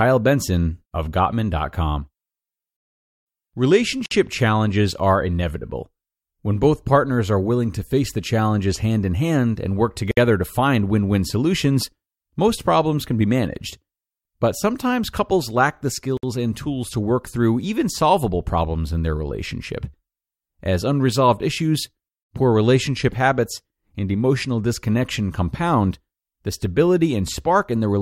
Kyle Benson of Gottman.com. Relationship challenges are inevitable. When both partners are willing to face the challenges hand in hand and work together to find win win solutions, most problems can be managed. But sometimes couples lack the skills and tools to work through even solvable problems in their relationship. As unresolved issues, poor relationship habits, and emotional disconnection compound, the stability and spark in the